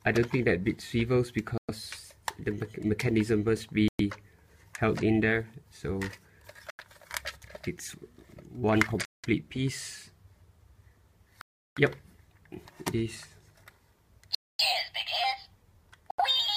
I don't think that bit swivels because the me mechanism must be held in there so it's one complete piece yep it is